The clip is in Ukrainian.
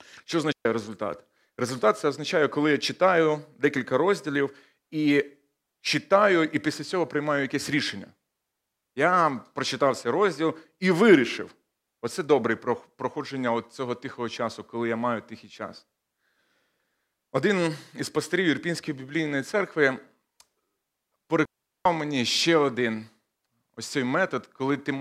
Що означає результат? Результат це означає, коли я читаю декілька розділів і читаю, і після цього приймаю якесь рішення. Я прочитав цей розділ і вирішив. Оце добре проходження цього тихого часу, коли я маю тихий час. Один із пастирів Єрпінської біблійної церкви порекомендував мені ще один ось цей метод, коли ти